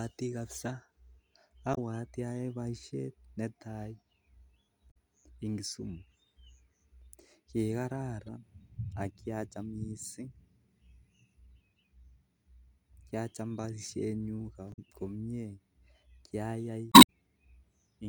kabsaa abwoti ayoe boishet netai eng Kisumu, kikararan ak kyacham boisyenyu mising ak kyai